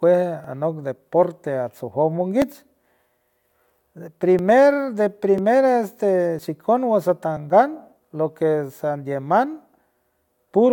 cue anoc deporte atchojondiuck, primer de priemer este chicon wost satan gan lo que sandielman puro